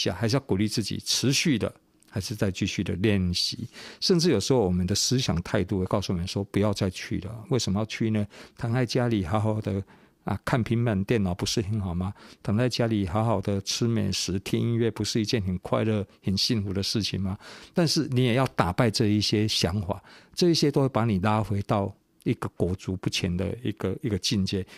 下，还是要鼓励自己持续的，还是再继续的练习，甚至有时候我们的思想态度会告诉我们说，不要再去了，为什么要去呢？躺在家里好好的。啊，看平板电脑不是很好吗？躺在家里好好的吃美食、听音乐，不是一件很快乐、很幸福的事情吗？但是你也要打败这一些想法，这一些都会把你拉回到一个裹足不前的一个一个境界。